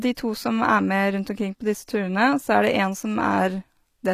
de to som er med rundt omkring på disse turene, så er det en som er det